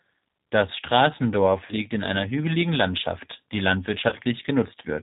Das Straßendorf liegt in einer hügeligen Landschaft, die landwirtschaftlich genutzt wird.